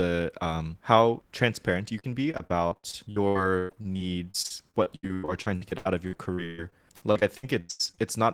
the um, how transparent you can be about your needs, what you are trying to get out of your career. Like I think it's it's not